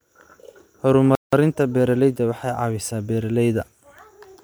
Horumarinta beeralayda waxay caawisaa beeralayda.